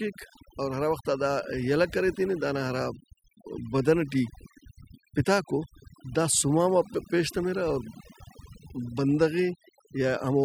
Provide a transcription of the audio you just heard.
کیک اور ہرا وخت آ دا یلہ کرے تینے دانا ہرا بدن ئٹی پِتاک او دا سُم آن بار پیش تمرہ اور بندغ ئے یا